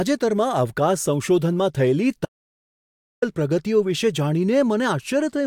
તાજેતરમાં અવકાશ સંશોધનમાં થયેલી પ્રગતિઓ વિશે જાણીને મને આશ્ચર્ય